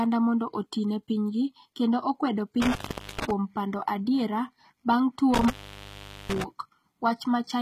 oganda mondo oti ne pinygi kendom okwedo piny kuom pando adiera bang' tuwo wuok, wach ma